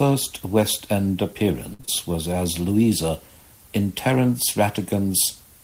first West End appearance was as Louisa in Terence Rattigan's